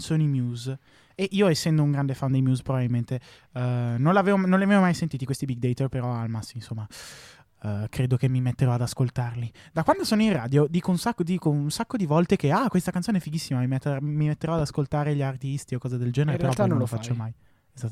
canzoni Muse. E io, essendo un grande fan dei Muse, probabilmente uh, non, non, li avevo mai sentiti questi Big Data, però Almas, insomma. Uh, credo che mi metterò ad ascoltarli. Da quando sono in radio dico un sacco, dico un sacco di volte che ah, questa canzone è fighissima, mi, metter- mi metterò ad ascoltare gli artisti o cose del genere, in però poi non, lo, lo faccio mai.